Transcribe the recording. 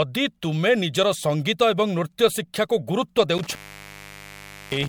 ଯଦି ତୁମେ ନିଜର ସଙ୍ଗୀତ ଏବଂ ନୃତ୍ୟ ଶିକ୍ଷାକୁ ଗୁରୁତ୍ୱ ଦେଉଛ,